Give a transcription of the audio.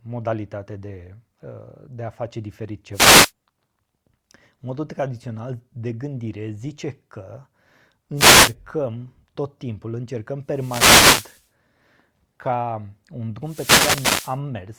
modalitate de, uh, de a face diferit ceva modul tradițional de gândire zice că încercăm tot timpul, încercăm permanent ca un drum pe care am, am mers